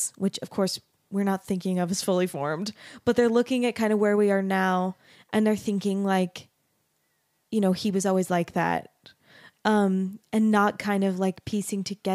which of course we're not thinking of as fully formed, but they're looking at kind of where we are now and they're thinking like you know, he was always like that. Um, and not kind of like piecing together